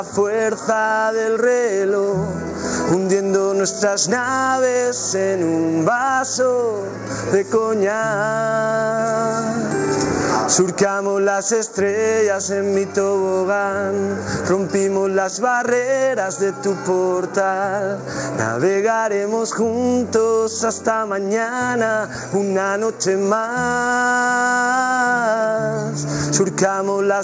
fuerza del reloj hundiendo nuestras naves en un vaso de coñac. Surcamos las estrellas en mi tobogán, Rompimos las barreras de tu portal, navegaremos juntos hasta mañana, una noche más. Surcamos las